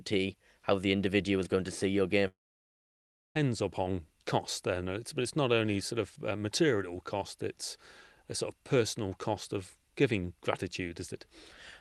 guarantee how the individual is going to see your gift. depends upon cost, then, it's, but it's not only sort of uh, material cost; it's a sort of personal cost of giving gratitude, is it?